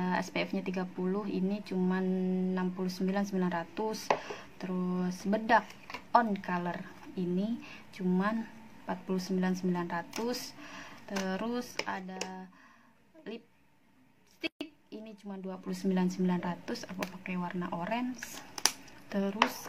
SPF nya 30 Ini cuman 69.900 Terus bedak on color Ini cuman 49.900 Terus ada lipstick Ini cuman 29.900 Aku pakai warna orange terus